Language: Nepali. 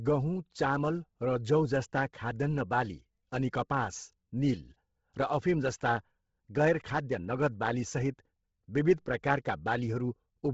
गहुँ, चामल र जौजस्ता खाद्यान्न बाली अनि कपास, निल र अफिमजस्ता गैर खाद्य नगद बालीसहित विविध प्रकारका बालीहरू